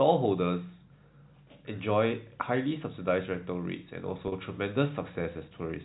stallholders enjoyed highly subsidised rental rates and also tremendous success as tourists